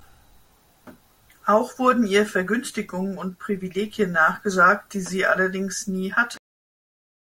Auch wurden ihr Vergünstigungen und Privilegien nachgesagt, die sie allerdings nie hatte.